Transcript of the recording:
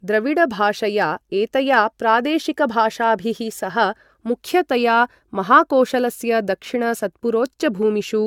द्रविड भाषया एतया प्रादेशिकभाषाभिः सह मुख्यतया महाकोशलस्य दक्षिण सत्पुरोच्चभूमिषु